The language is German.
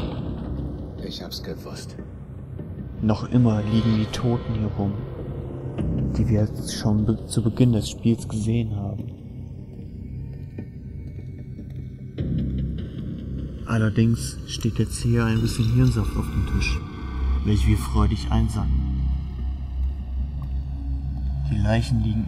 Ich hab's gewusst. Noch immer liegen die Toten hier rum, die wir schon be zu Beginn des Spiels gesehen haben. Allerdings steht jetzt hier ein bisschen Hirnsaft auf dem Tisch, welchen wir freudig einsacken. Die Leichen liegen